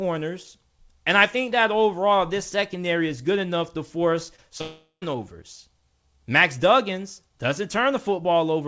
corners. And I think that overall, this secondary is good enough to force some turnovers. Max Duggins doesn't turn the football over